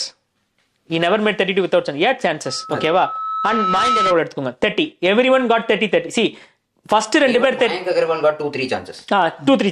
he never made thirty two without he had chances ஓகேவா and Mayank Agarwal எடுத்துக்கோங்க thirty everyone got thirty thirty see first ரெண்டு பேர் thirty Agarwal got two three chances ah two three